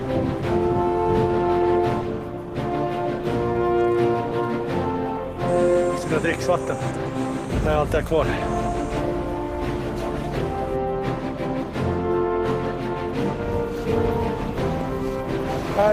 Sina dricksvatten. Det allt jag har kvar. Här